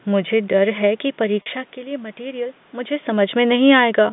मुझे डर है कि परीक्षा के लिए मटीरियल मुझे समझ में नहीं आएगा।